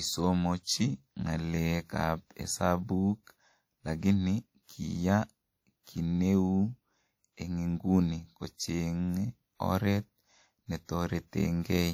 Kisomochi ngeleek ab hesabuuk lagini kiyaa kineuu en inguni kocheeng' oret netoreetengei.